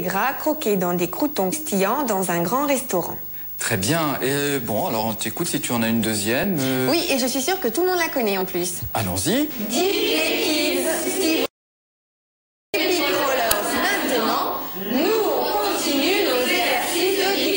gras croqués dans des croutons croustillants dans un grand restaurant. Très bien. Et euh, bon, alors on t'écoute si tu en as une deuxième. Euh. Oui, et je suis sûre que tout le monde la connaît en plus. Allons-y. Dites les kids, si Creepy Crawlers maintenant, nous on continue nos exercices de